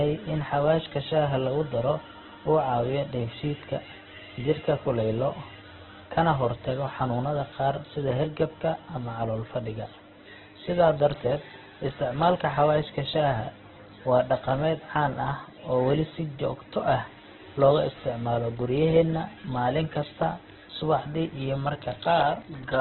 in xawaashka shaaha lagu daro uu caawiyo dheefshiidka, jirka kululeeyo, kana hortago xanuunada qaar sida hargabka ama calool-fadhiga. Sidaa darteed, isticmaalka xawaashka shaaha waa dhaqameed caan ah oo weli si joogto ah looga isticmaalo guryaheena, maalin kasta subaxdii iyo mararka qaar